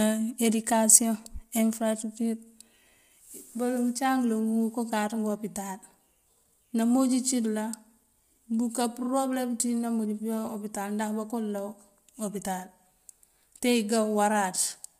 edikasiyon, enfërasëţiţir. Baloŋ ngëcak ngëloŋ ngëko káaţ opital namoj cídul á buka përobëlem pëţíj namoj pëyá opital ndah bako law opital te igá waraţ.